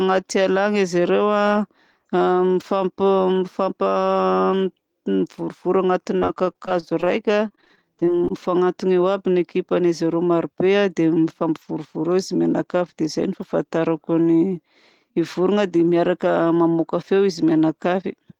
agnaty ala any zareo mifampa- mivorivory agnatina kakazo raika dia manatona eo aby ny ekipan'izy zareo marobe dia mifampivorivory eo izy mianankavy dia miaraka mamoaka feo izy mianankavy.